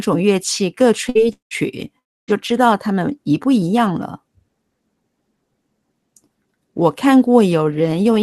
种乐器各吹一曲，就知道它们一不一样了。我看过有人用一